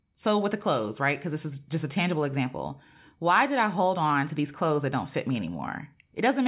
So, with the clothes, right? Because this is just a tangible example. Why did I hold on to these clothes that don't fit me anymore? It doesn't